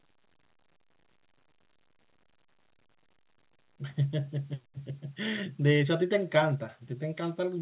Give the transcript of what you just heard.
De hecho, a ti te encanta, a ti te encanta